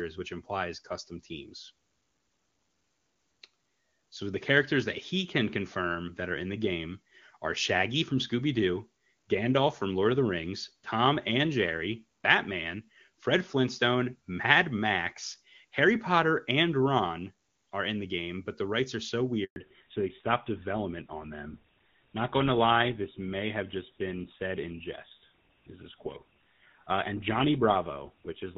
which implies custom teams. So the characters that he can confirm that are in the game are Shaggy from Scooby Doo, Gandalf from Lord of the Rings, Tom and Jerry, Batman, Fred Flintstone, Mad Max, Harry Potter, and Ron are in the game, but the rights are so weird, so they stopped development on them. Not going to lie, this may have just been said in jest, is this quote. Uh, and Johnny Bravo, which is